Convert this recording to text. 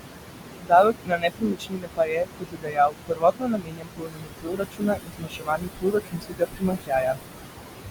Davek na nepremičnine pa je, kot je dejal, prvotno namenjen polnjenju proračuna in zmanjševanju proračunskega primanjkljaja.